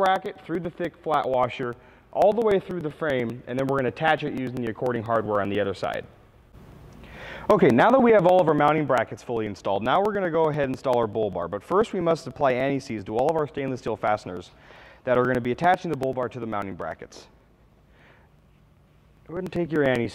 bracket, through the thick flat washer, all the way through the frame, and then we're gonna attach it using the according hardware on the other side. Okay, now that we have all of our mounting brackets fully installed, now we're gonna go ahead and install our bull bar, but first we must apply anti-seize to all of our stainless steel fasteners that are gonna be attaching the bull bar to the mounting brackets go ahead and take your